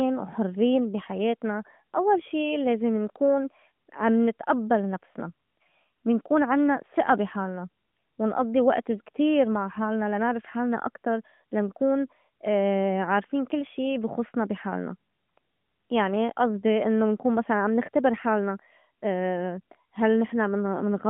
وحرّين بي حياتنا أوّل شي لازم نكون عم نتئبّل نفسنا، منكون عنّا سِئة بي حالنا، ونئضّي وئت كتير مع حالنا لا نعرف حالنا أكتر لا نكون عارفين كل شي بي خُصنا بي حالنا، يعني أصدي إنّو نكون مسلاً عم نختبر حالنا هل نحن منغ- منغار